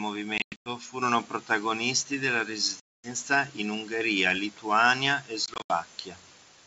movimento furono protagonisti della resistenza in Ungheria, Lituania e Slovacchia.